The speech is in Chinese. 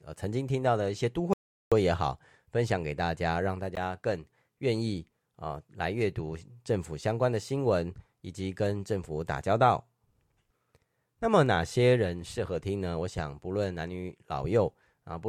曾经听到的一些都会说也好。分享给大家，让大家更愿意啊来阅读政府相关的新闻，以及跟政府打交道。那么哪些人适合听呢？我想，不论男女老幼啊，不